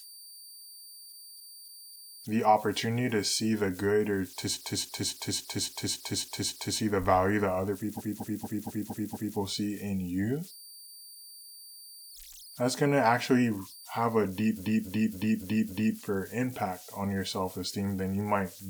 the opportunity to see the good or to see the value that other people see in you, that's going to actually have a deeper impact on your self esteem than you might